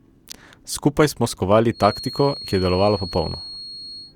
Skupaj smo skovali taktiko, ki je delovala popolno.